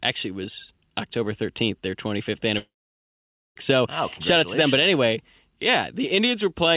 Actually, it was October 13th. Their 25th So wow, shout out to them. But anyway, yeah, the Indians were playing